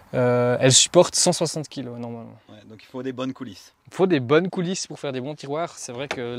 Euh, elle supporte 160 kg normalement. donc il faut des bonnes coulisses. Il faut des bonnes coulisses pour faire des bons tiroirs. C'est vrai que là